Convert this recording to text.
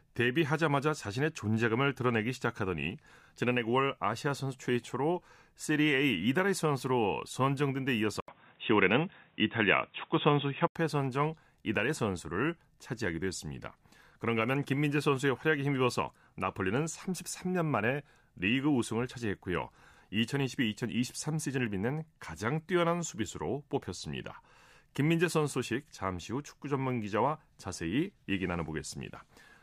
데뷔하자마자 자신의 존재감을 드러내기 시작하더니 지난해 9월 아시아 선수 최초로 세리A 이달의 선수로 선정된 데 이어서 10월에는 이탈리아 축구선수 협회 선정 이달의 선수를 차지하기도 했습니다. 그런가 하면 김민재 선수의 활약에 힘입어서 나폴리는 33년 만에 리그 우승을 차지했고요. 2022-2023 시즌을 빛낸 가장 뛰어난 수비수로 뽑혔습니다. 김민재 선수 소식 잠시 후 축구 전문 기자와 자세히 얘기 나눠보겠습니다.